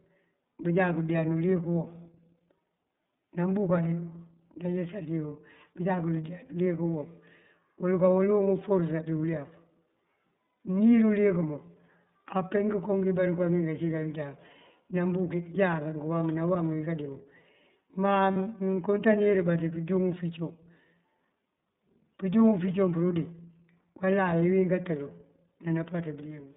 bunjaku ndeen uliyëk uwum. Nambunkari, nayësasiwo bunká kël ndee uliyëk uwum uwël kawëlun uforësa dí ulef. Mëncir uliyëk wun apee ngënkoo ngí baruka ngink ací koorëjá nambúki nënjá ngëwam ngëwam wí kajoo. Má mënkuntanir bá dí pëjúŋ ufincoŋ, pënjúŋ ufincoŋ pundee walay iwín katëlu ná nampaţu bëliyëng.